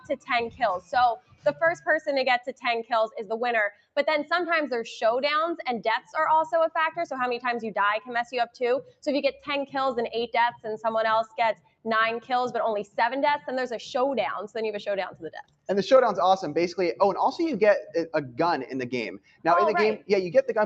to 10 kills. So the first person to get to 10 kills is the winner. But then sometimes there's showdowns and deaths are also a factor. So how many times you die can mess you up too. So if you get 10 kills and 8 deaths and someone else gets 9 kills but only 7 deaths, then there's a showdown. So then you have a showdown to the death. And the showdown's awesome. Basically, oh, and also you get a gun in the game. Now, oh, in the right. game, yeah, you get the gun,